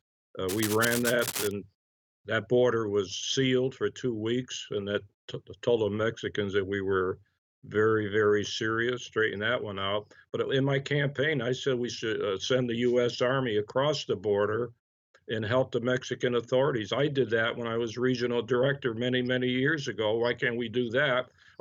Uh, we ran that, and that border was sealed for two weeks, and that t- told the Mexicans that we were very, very serious. Straighten that one out. But in my campaign, I said we should uh, send the U.S. Army across the border and help the Mexican authorities. I did that when I was regional director many, many years ago. Why can't we do that?